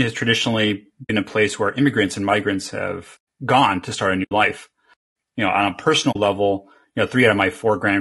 has traditionally been a place where immigrants and migrants have gone to start a new life. You know, on a personal level, you know, three out of my four